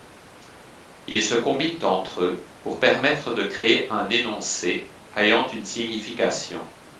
Ils se combinent entre eux pour permettre de créer un énoncé ayant une signification.